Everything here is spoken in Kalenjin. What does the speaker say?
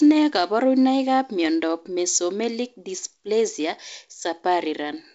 ne kabarunoik ap miondoop Mesomelik dysplesia Sapariran?